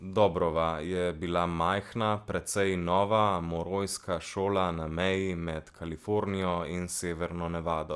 Dobrova je bila majhna, precej nova morojska šola na meji med Kalifornijo in severno Nevado.